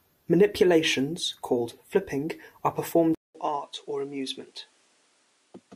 Manipulations, called "flipping", are performed for art or amusement.